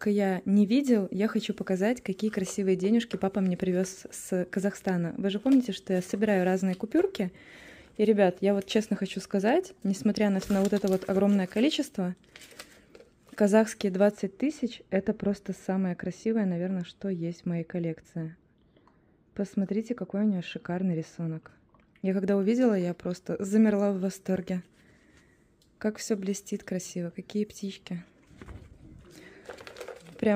и я, не видел, я хочу показать, какие красивые денежки папа мне привез с Казахстана. Вы же помните, что я собираю разные купюрки. И, ребят, я вот честно хочу сказать, несмотря на, на вот это вот огромное количество, казахские 20 тысяч – это просто самое красивое, наверное, что есть в моей коллекции. Посмотрите, какой у нее шикарный рисунок. Я когда увидела, я просто замерла в восторге. Как все блестит красиво, какие птички.